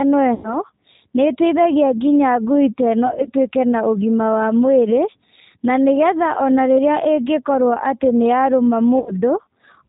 nĩteithagia nginya ngui ta ĩno ituĩke na ũgima wa mwĩrĩ, na nĩgetha ona rĩrĩa ingĩkorwo atĩ nĩyarũma mũndũ,